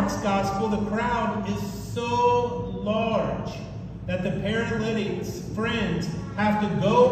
gospel, the crowd is so large that the paralytic's friends have to go